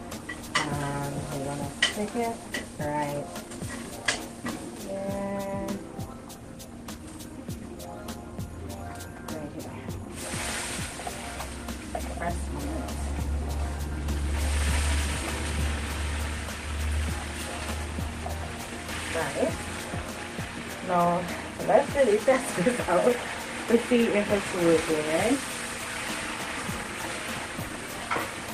and we're gonna stick it right there right here press on it Nice. Now, let's really test this out to see if it's working, right?